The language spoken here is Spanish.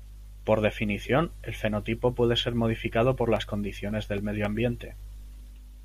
Por definición, el fenotipo puede ser modificado por las condiciones del medio ambiente.